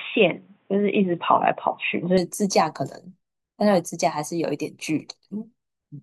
县，就是一直跑来跑去，所以自驾可能，但那里自驾还是有一点距离。